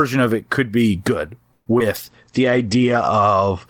version of it could be good with the idea of